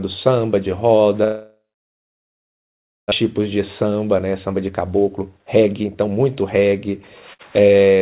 samba de roda, tipos de samba, né? Samba de caboclo, reggae, então muito reggae, é,